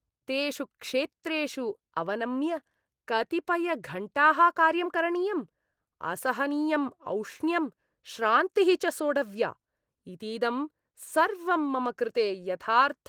तेषु क्षेत्रेषु अवनम्य कतिपयघण्टाः कार्यं करणीयम्, असहनीयम् औष्ण्यं, श्रान्तिः च सोढव्या, इतीदं सर्वं मम कृते यथार्थतया